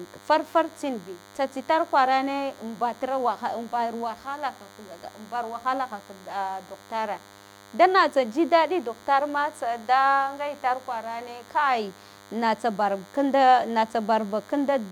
farfar tsinbi tsatsitar kwarane mbatatira mbar wahala hh kkce imbar wahalaha ka dughtare danatsa ji ɗa dughtarma da nga itar kwarane natsa bari inda natsabarbakind